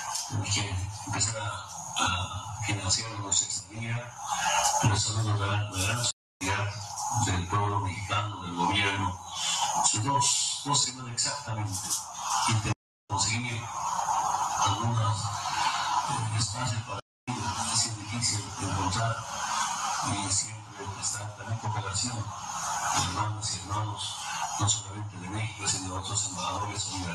que empezar a, financiar la extranjería, pero saludo la, la gran solidaridad del pueblo mexicano, del gobierno. Hace dos, semanas exactamente intentando conseguir algunos eh, espacios para vivir